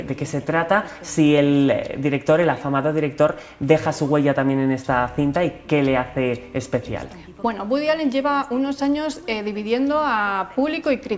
de qué se trata, si el director, el afamado director, deja su huella también en esta cinta y qué le hace especial. Bueno, Woody Allen lleva unos años eh, dividiendo a público y